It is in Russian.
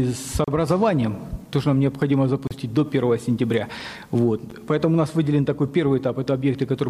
с образованием, то, что нам необходимо запустить до 1 сентября. Вот. Поэтому у нас выделен такой первый этап. Это объекты, которые